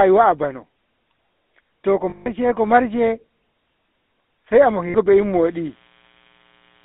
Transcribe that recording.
rayuwa a bono to ko marshe komarshe sai a mokiko be'i moɗi